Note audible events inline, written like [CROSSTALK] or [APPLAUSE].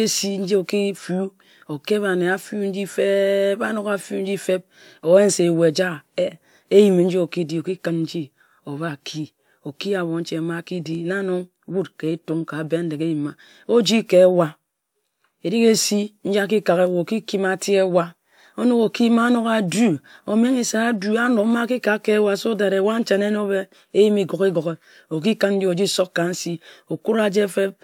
esi nji oki feu, okeb anne a feu nji feb-ee, anok afeu nji feb-oyen se a-yu eja eyi me nji Oki-di, Oki e kǝn nji oba ki. Oki abonche ma aki-di na nong wut ka Etung, ka Bendeghe eyimma. Oji ka ewa, erig esi nji a-ki kak ewa, o-ki kim ati ewa, oki mama, anok a-da, omeghe se a-do mma a ki kak ka ewa so that ewa nchanne enobe eyimme gog-ge-gog-ge, oki kǝn nji oji sok e ka nsi [UNINTELLIGIBLE] okut a-jie feb